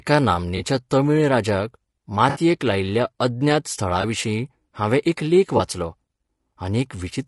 एका नामनेच्या तमीळ राजाक मातयेक लायिल्ल्या अज्ञात स्थळाविशीं हांवें एक लेख वाचलो आनी एक विचित्र